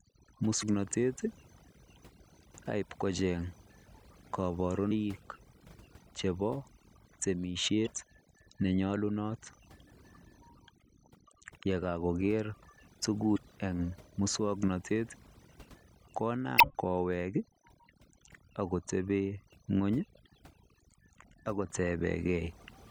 muswongnotet koborunetchebo temishet chenyolunot keger tuguchu muswongnotet konam koweg akoteben ngweny akotebengei